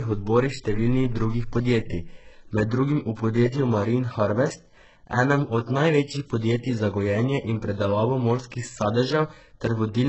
odborih številnih drugih podjetij, med drugim v podjetju Marine Harvest, enem od največjih podjetji za gojenje in predelavo morskih sadežev ter vodilnem